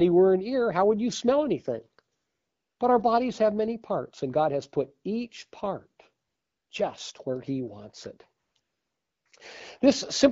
were an ear, how would you smell anything? But our bodies have many parts, and God has put each part just where He wants it. This simple